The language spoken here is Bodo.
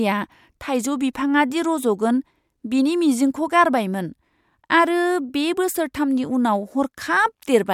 थाइजौ बिफाङा दि रज'गोन बिनि मिजिंखौ गारबायमोन, आरो बे बोसोरथामनि उनाव हर्खाब देरबाय!